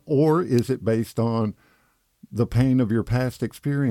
or is it based on the pain of your past experiences,